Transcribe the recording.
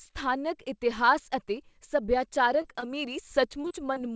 ਸਥਾਨਕ ਇਤਿਹਾਸ ਅਤੇ ਸਭਿਆਚਾਰਕ ਅਮੀਰੀ ਸੱਚਮੁੱਚ